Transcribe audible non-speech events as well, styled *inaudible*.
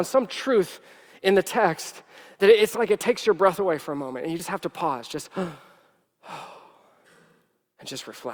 some truth in the text that it's like it takes your breath away for a moment and you just have to pause, just *gasps* and just reflect.